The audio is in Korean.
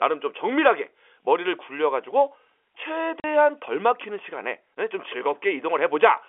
나름 좀 정밀하게 머리를 굴려가지고, 최대한 덜 막히는 시간에 예, 좀 즐겁게 이동을 해보자.